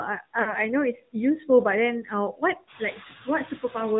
I I know is useful but then uh what like su~ what superpower